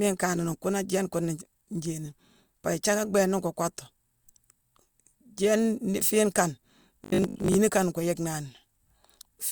miine kanna kuuna ajééne kuna-jé-njéénine. Pabia ithiacké bhééna ngoo kottu. Jééne, nii fiine kane dii niini kane goo yick nani.